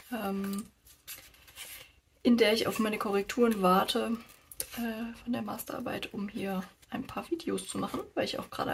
ähm, in der ich auf meine Korrekturen warte äh, von der Masterarbeit, um hier ein paar Videos zu machen, weil ich auch gerade